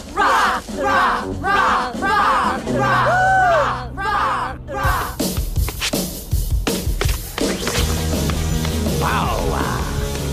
rah, rah, rah, rah, rah.